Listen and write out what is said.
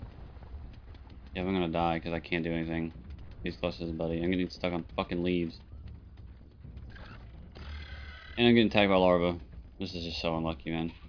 Yeah, I'm gonna die because I can't do anything. He's close to his buddy. I'm getting stuck on fucking leaves. And I'm getting tagged by larva. This is just so unlucky, man.